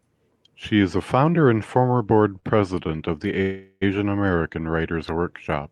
She is a founder and former Board President of the Asian American Writers' Workshop.